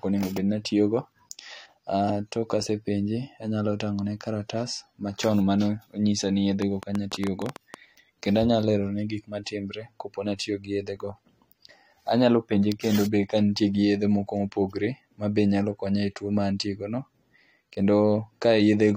monego obed ni atiyogo. Ah tok ka asepenje anyalo tang'one kalatas machon mane onyisa ni yedhego ok anyal tiyo go kendo anyalo nyise gik matimore kaponi atiyo gi yedhego. A nyalo penje kendo be ka entie gi yedhe moko mopogore ma be nyalo konya e two ma antie gono kendo ka yedhe